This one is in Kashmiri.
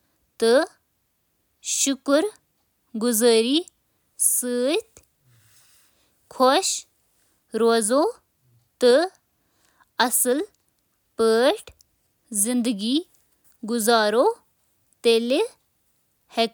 زندگی ہندین واقعاتن ہندِس جوابس